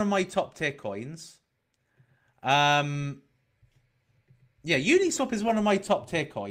of my top tier coins. Um, yeah, Uniswap is one of my top tier